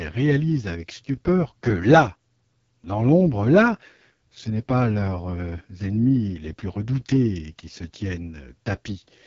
et réalisent avec stupeur que là, dans l'ombre, là, ce n'est pas leurs euh, ennemis les plus redoutés qui se tiennent tapis,